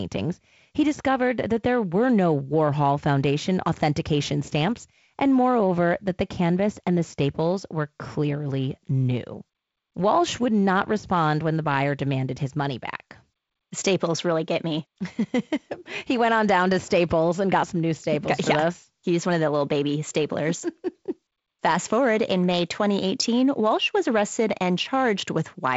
paintings, he discovered that there were no Warhol Foundation authentication stamps and moreover, that the canvas and the staples were clearly new. Walshe would not respond when the buyer demanded his money back. Staples really get me. he went on down to Staples and got some new staples for yeah. this. He used one of the little baby staplers. Fast forward in May 2018, Walshe was arrested and charged with wire